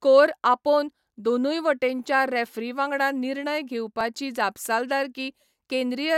score आपोवन दोनूय वटेनच्या रेफ्रीं वांगडा निर्णय घेवपाची जापसालदारकी केंद्रीय